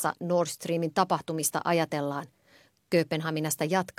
Nord Streamin tapahtumista ajatellaan. Kööpenhaminasta jatkaa